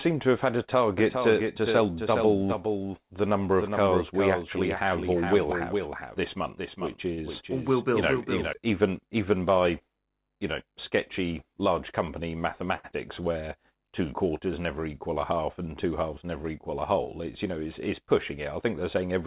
seem to have had a target to, to sell double the number of cars we actually have or will have this month, which is or will build. You know, even even by you know sketchy large company mathematics, where two quarters never equal a half and two halves never equal a whole. It's you know it's it's pushing it. I think they're saying every